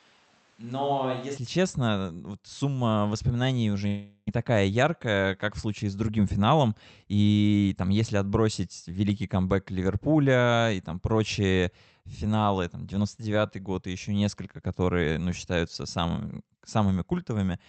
Но, если честно, вот сумма воспоминаний уже такая яркая, как в случае с другим финалом. И там, если отбросить великий камбэк Ливерпуля и там прочие финалы, там 99-й год и еще несколько, которые, ну, считаются самыми, самыми культовыми,